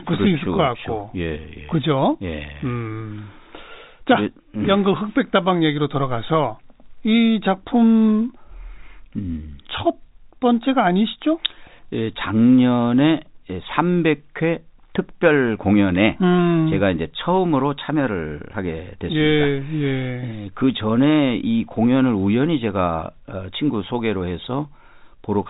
볼수 그렇죠, 있을 것 그렇죠. 같고. 그렇죠. 예, 예. 그죠? 예. 음. 자, 예, 음. 연극 흑백다방 얘기로 돌아가서 이 작품 음. 첫 번째가 아니시죠? 예, 작년에 300회 예, 특별 공연에 음. 제가 이제 처음으로 참여를 하게 됐습니다. 예, 예. 예 그 전에 이 공연을 우연히 제가 어, 친구 소개로 해서 보러